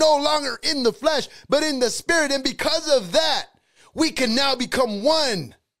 no longer in the flesh, but in the spirit. And because of that, we can now become one.